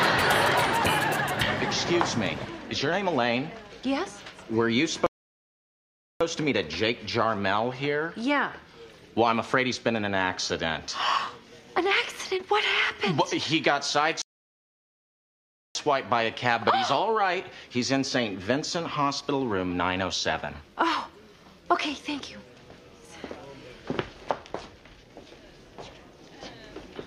Excuse me. Is your name Elaine? Yes. Were you supposed to meet a Jake Jarmel here? Yeah. Well, I'm afraid he's been in an accident. an accident? What happened? Well, he got sideswiped by a cab, but he's all right. He's in St. Vincent Hospital, room 907. Oh, okay, thank you.